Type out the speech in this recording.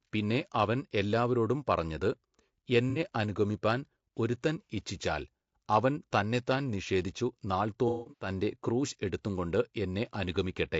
പിന്നെ അവൻ എല്ലാവരോടും പറഞ്ഞത്, എന്നെ അനുഗമിപ്പാൻ ഒരുത്തൻ ഇച്ഛിച്ചാൽ അവൻ തന്നെത്താൻ നിഷേധിച്ചു നാൾതോറും തന്റെ ക്രൂശ് എടുത്തുംകൊണ്ട് എന്നെ അനുഗമിക്കട്ടെ.